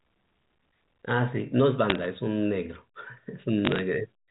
Ah, sí, no es banda, es un negro. Es un... es-